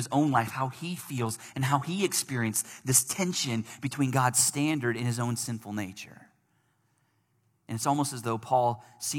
his own life, how he feels and how he experienced this tension between God's standard and his own sinful nature. And it's almost as though Paul seems